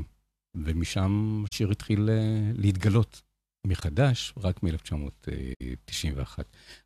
ומשם השיר התחיל אה, להתגלות מחדש, רק מ-1991.